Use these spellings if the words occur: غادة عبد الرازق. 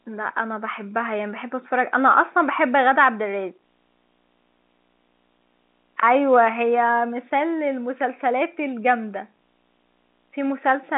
لا انا بحبها يعني بحب اتفرج انا اصلا بحب غادة عبد الرازق ايوه هي مثال للمسلسلات الجامدة في مسلسل